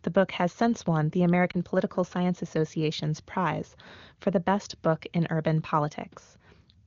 The book has since won the American Political Science Association's prize for the best book in urban politics.